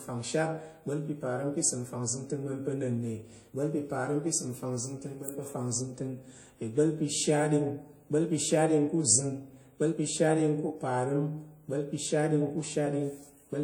afangshat. ìgba̱l pa̱ parəm ka̱ ìsəm fangzəntəng ama̱n pa̱ anənna̱. ìgba̱l pa̱ parəm ka̱ ìsəm fangzəntəng ama̱n pa̱ afangzəngtəng. ìgba̱l pa̱